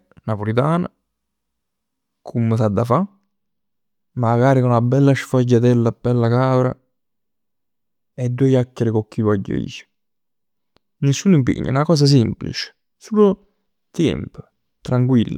napulitan, comm s'adda fa. Magari 'na bella sfogliatella cavera e doje chiacchiere cu chi voglio ij. Nisciun impegno 'na cosa semplice. Sul tiemp. Tranquill.